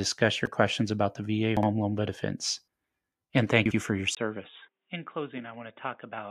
discuss your questions about the VA home loan benefits. And thank you for your service. In closing, I want to talk about